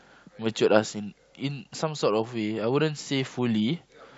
matured us in in some sort of way I wouldn't say fully